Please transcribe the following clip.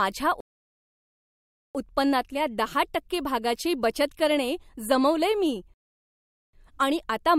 माझ्या उत्पन्नातल्या दहा टक्के भागाची बचत करणे जमवलेय मी आणि आता